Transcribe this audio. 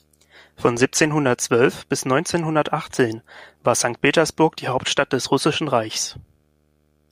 Von siebzehnhundertzwölf bis neunzehnhundertachtzehn war Sankt Petersburg die Hauptstadt des Russischen Reichs.